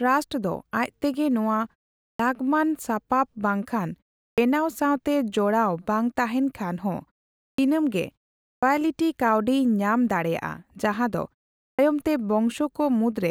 trust ᱫᱚ ᱟᱡ ᱛᱮᱜᱮ ᱱᱚᱣᱟ ᱞᱟᱹᱜᱢᱟᱱ ᱥᱟᱯᱟᱵ ᱵᱟᱝᱠᱷᱟᱱ ᱵᱮᱱᱟᱣ ᱥᱟᱣᱛᱮ ᱡᱚᱲᱟᱣ ᱵᱟᱝ ᱛᱟᱦᱮᱱ ᱠᱷᱟᱱ ᱦᱚᱸ ᱫᱤᱱᱟᱹᱢᱜᱮ ᱨᱚᱭᱟᱞᱤᱴᱤ ᱠᱟᱹᱣᱰᱤᱭ ᱧᱟᱢ ᱫᱟᱲᱮᱭᱟᱜᱼᱟ ᱡᱟᱦᱟ ᱫᱚ ᱛᱟᱭᱚᱢᱛᱮ ᱵᱚᱝᱥᱚ ᱠᱚ ᱢᱩᱫᱽ ᱨᱮ